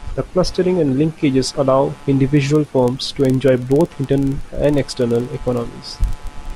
The clustering and linkages allow individual firms to enjoy both internal and external economies.